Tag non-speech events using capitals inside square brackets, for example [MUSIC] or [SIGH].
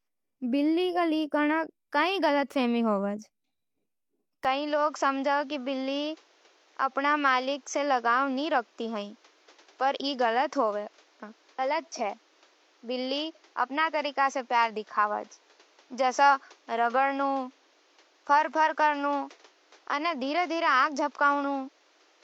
बिल्ली को लई कई गलतफहमी होवे। [HESITATION] कई लोग समझे की बिल्ली अपणे मालिक से लगाव न रखे, पर ई गलत होवे। बिल्ली अपन तरीका से प्यार देखावज जइसे रगड़ना, [HESITATION] पर्र-पर्र करना अने धीरे-धीरे आँख झपकाना।